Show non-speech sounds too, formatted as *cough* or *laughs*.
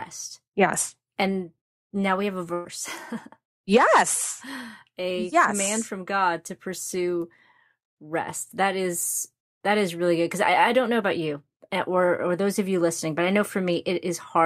rest. Yes. And now we have a verse. *laughs* yes. A yes. command from God to pursue rest. That is that is really good because I, I don't know about you eh, or or those of you listening, but I know for me it is hard